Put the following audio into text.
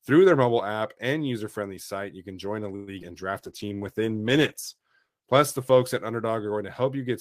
Through their mobile app and user friendly site, you can join a league and draft a team within minutes. Plus, the folks at Underdog are going to help you get